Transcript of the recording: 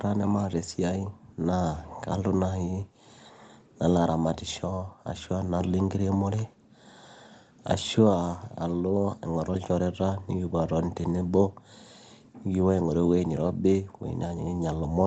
nemaata esiai naa kalo naji nalo aramatisho ashua nalo enkiremore ashua alo aing'oru ilchoreta nikipuo atoni tenebo nikipuo aing'oru ewueji nirobi nikinyia ilomon